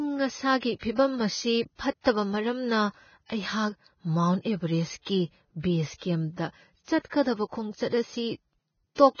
ꯑꯁꯥꯒꯤ ꯐꯤꯚꯝ ꯑꯁꯤ ꯐꯠꯇꯕ ꯃꯔꯝꯅ, ꯑꯩꯍꯥꯛ ꯃꯥꯎꯟꯠ ꯑꯦꯕꯔꯦꯁꯠꯀꯤ ꯕꯦꯖ ꯀꯦꯝꯞꯇ ꯆꯠꯀꯗꯕ ꯈꯣꯡꯆꯠ ꯑꯁꯤ